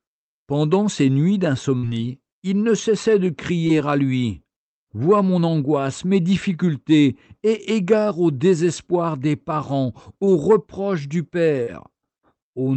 Pendant ces nuits d'insomnie, il ne cessait de crier à lui. Vois mon angoisse, mes difficultés, et égare au désespoir des parents, au reproche du Père. Au